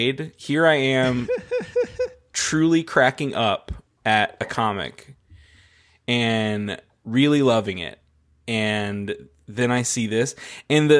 Here I am truly cracking up at a comic and really loving it. And then I see this and the